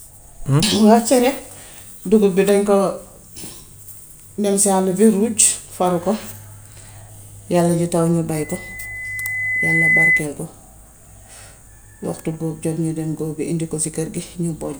waaw cere dugub bi dan koo dem ci hàll bi ruuj, faru ko yàlla ji taw ñu bay ko. Yàlla barkeel ko. Waxtu góob jot ñu dem góobi indi ko si kër gi, ñu bojji,